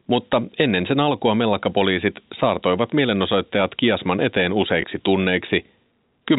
mutta ennen sen alkua mellakkapoliisit saartoivat mielenosoittajat Kiasman eteen useiksi tunneiksi.